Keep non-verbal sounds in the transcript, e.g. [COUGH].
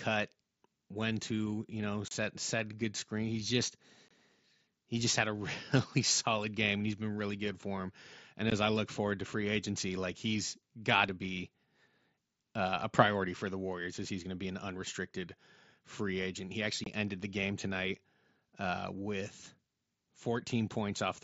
cut, when to you know set set good screen. He's just he just had a [LAUGHS] really solid game and he's been really good for him. And as I look forward to free agency, like he's got to be uh, a priority for the Warriors as he's going to be an unrestricted free agent. He actually ended the game tonight uh, with 14 points off the